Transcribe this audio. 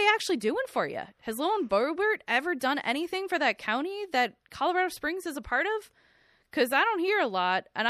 they actually doing for you? Has Lauren Boebert ever done anything for that county that Colorado Springs is a part of? because I don't hear a lot, and